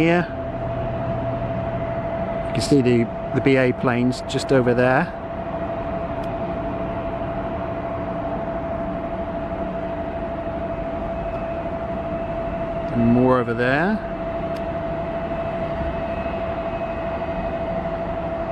here you can see the the BA planes just over there and more over there